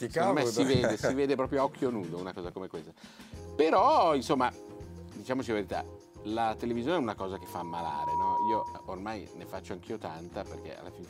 critica. Eh. Si vede, si vede proprio a occhio nudo una cosa come questa. Però, insomma, diciamoci la verità, la televisione è una cosa che fa ammalare, no? Io eh, ormai ne faccio anch'io tanta perché alla fin